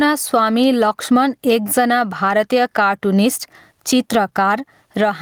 कृष्णस्वामी लक्ष्मण एकजना भारतीय कार्टुनिस्ट, चित्रकार, र